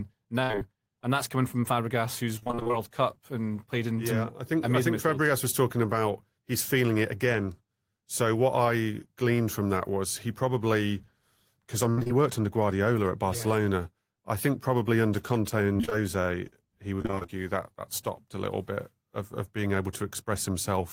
now. And that's coming from Fabregas, who's won the World Cup and played in yeah, I think, I think Fabregas was talking about he's feeling it again. So what I gleaned from that was he probably, because I mean, he worked under Guardiola at Barcelona. Yeah. I think probably under Conte and Jose, he would argue that that stopped a little bit of, of being able to express himself